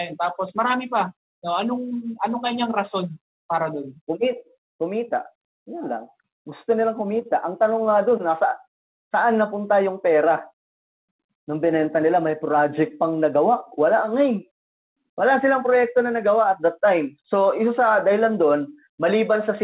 Tapos marami pa. No? Anong, anong kanyang rason para doon? Kumita. Kumita. Yan lang. Gusto nilang kumita. Ang tanong nga doon, nasa, saan napunta yung pera? Nung binenta nila, may project pang nagawa. Wala ang eh. Wala silang proyekto na nagawa at that time. So, isa sa dahilan doon, maliban sa